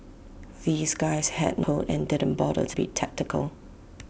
these guys had code and didn't bother to be tactical